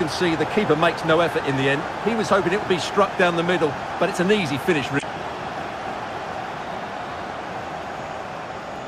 can see, the keeper makes no effort in the end. He was hoping it would be struck down the middle, but it's an easy finish,